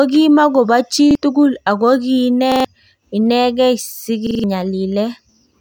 kimakoboo chi tukul ako kii nee inekei sikinyalilen .